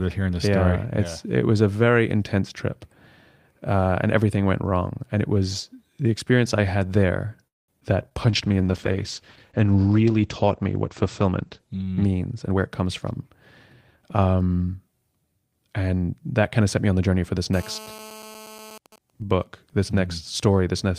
that hearing the story. Yeah, it's yeah. it was a very intense trip, uh, and everything went wrong. And it was the experience I had there that punched me in the face and really taught me what fulfillment mm. means and where it comes from. Um, and that kind of set me on the journey for this next book, this hmm. next story, this next